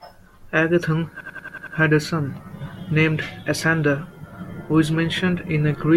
Agathon had a son, named Asander, who is mentioned in a Greek